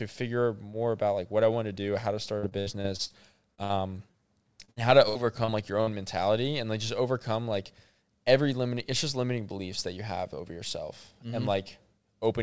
to figure more about like what I want to do, how to start a business, um, and how to overcome like your own mentality and like just overcome like every limiting. It's just limiting beliefs that you have over yourself, mm-hmm. and like open